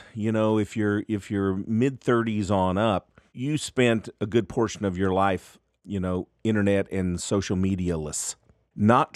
you know, if you're if you're mid 30s on up, you spent a good portion of your life you know, internet and social media lists. Not